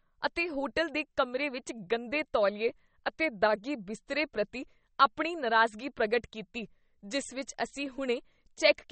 ਅਤੇ ਹੋਟਲ ਦੇ ਕਮਰੇ ਵਿੱਚ ਗੰਦੇ ਤੌਲੀਏ ਅਤੇ ਦਾਗ਼ੀ ਬਿਸਤਰੇ ਪ੍ਰਤੀ ਆਪਣੀ ਨਾਰਾਜ਼ਗੀ ਪ੍ਰਗਟ ਕੀਤੀ ਜਿਸ ਵਿੱਚ ਅਸੀਂ ਹੁਣੇ ਚੈੱਕ